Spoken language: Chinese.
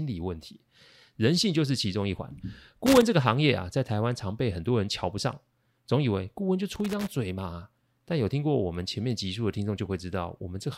理问题，人性就是其中一环。顾问这个行业啊，在台湾常被很多人瞧不上，总以为顾问就出一张嘴嘛。但有听过我们前面集数的听众就会知道，我们这